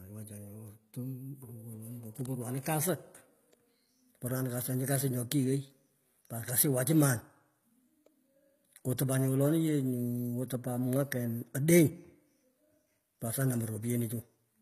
mokopechanye ortum woloni kuporwanin kasi koprwanin kasi nyo kighoi. por kasi watchman kutopanye nyu yeewoloni otopan mwaken odeny pas anaman rapyenichu